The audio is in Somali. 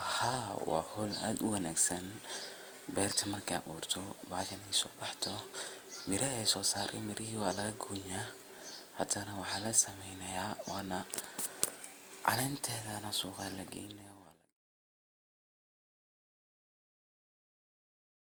Haa waa hawl aad u wanaagsan, beerta markii ay baxdo oo miraha ay soo saarto, midhihi waa laga goynayaa. Haddana waxa la sameynayaa kala saarid ama sifeyn si loo hubiyo tayada miraha. Ka dib mirahaas waxaa loo diyaarinayaa in suuqa loo diro ama keydin loogu sameeyo meelaha qabowga ah.